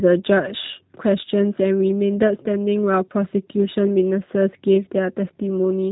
the judge's questions and remained standing while prosecution witnesses gave their testimonies